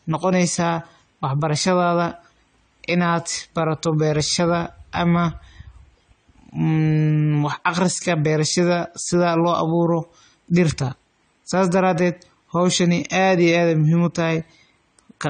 nogoneysa wax barashadada, inad barato berashada ama amm wax aqriska berashada, sidha loaburo diirta, sas dareded xowshaani aad iyo aad ay muxiim utaxay